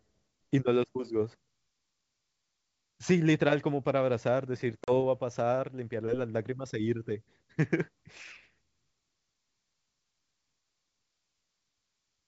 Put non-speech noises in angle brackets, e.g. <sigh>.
Y no los juzgo. Sí, literal, como para abrazar, decir todo va a pasar, limpiarle las lágrimas e irte. <laughs>